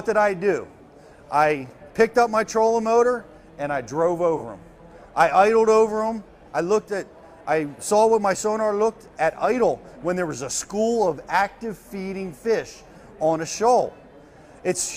did I do? I picked up my trolling motor and I drove over them. I idled over them. I looked at I saw what my sonar looked at idle when there was a school of active feeding fish on a shoal. It's